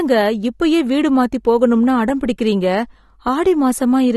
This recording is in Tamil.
இப்பயே வீடு மாத்திப் போகணும்னு அடம் பிடிக்கிறீங்க. ஆடி மாசமா